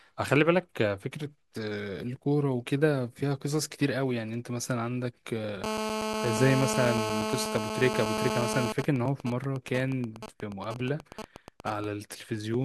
خلي بالك آه، فكره آه، الكوره وكده فيها قصص كتير قوي يعني انت مثلا عندك آه، زي مثلا قصه ابو تريكه ابو تريكه مثلا فاكر ان هو في مره كان في مقابله على التلفزيون